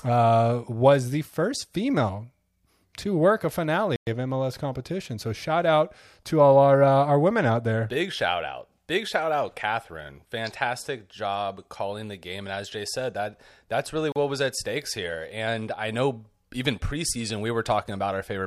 uh, was the first female to work a finale of MLS competition. So shout out to all our uh, our women out there. Big shout out big shout out Kathryn. Fantastic job calling the game. And as Jay said, that that's really what was at stakes here. And I know even preseason we were talking about our favorite